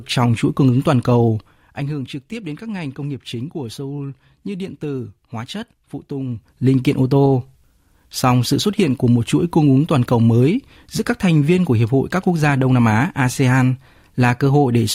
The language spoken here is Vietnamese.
trong chuỗi cung ứng toàn cầu, ảnh hưởng trực tiếp đến các ngành công nghiệp chính của Seoul như điện tử, hóa chất, phụ tùng, linh kiện ô tô. Song sự xuất hiện của một chuỗi cung ứng toàn cầu mới giữa các thành viên của Hiệp hội các quốc gia Đông Nam Á ASEAN là cơ hội để